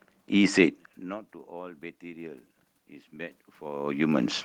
he said not to all bacteria is mad for humans